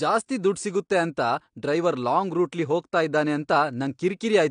ಜಾಸ್ತಿ ದುಡ್ ಸಿಗುತ್ತೆ ಅಂತ ಡ್ರೈವರ್ ಲಾಂಗ್ ರೂಟ್ಲಿ ಹೋಗ್ತಾ ಇದ್ದಾನೆ ಅಂತ ನಂಗ್ ಕಿರ್ಕಿರಿ ಆಯ್ತು.